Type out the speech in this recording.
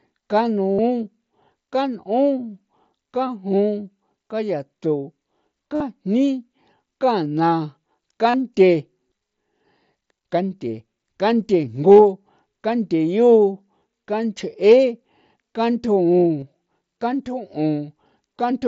kan nu, kan n'on, kan jon, kan yatu, kan jni, kan naa, kan the, kanthe, kanthe jngu, kanthe yu, kanch'e, kanthoun on, kanthoun un, kanthoun